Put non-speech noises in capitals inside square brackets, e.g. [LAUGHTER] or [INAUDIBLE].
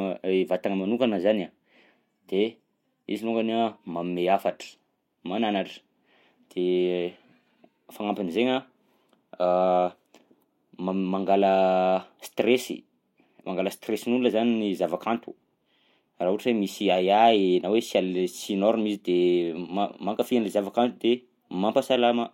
i vatana manokana zany a de izy alongany a manome hafatra mananatra de fagnampin'zainy a [HESITATION] ma- mangala stressy mangala stressin'olona zany ny zavakanto raha ohatra hoe misy ahiahy na hoe sy an'le sy norma izy de ma- mankafy an'le zavakanto de mampasalamana